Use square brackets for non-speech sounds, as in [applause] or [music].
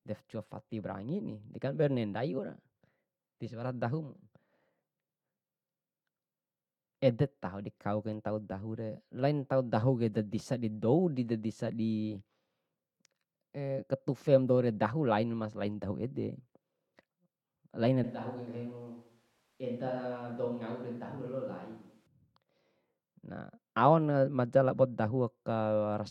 de cua fatipra angini, de kan be ne'e ndai waura, tisi wara dahun. Ede taho dikauke ntau dahure, lain ntau dahuke dadisa di dou, didadisa di [hesitation] katufe [unintelligible] doure dahu, lain masa lain dahu ede, laina dahu kainggahimu eda dou mangau dahu lalo, lain. [hesitation] aon maja labo dahu aka rasa